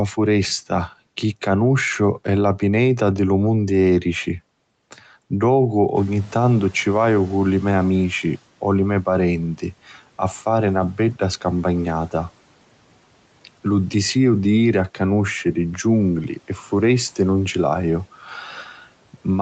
furesta chi canunsciu è la pineta di lu munti Erici. Ddocu ogni tantu ci vaiu cu li mei amici o li mei parenti a fari na bedda scampagnata. Lu disiu di jiri a canusciri giungli e furesti nun ci l'aiu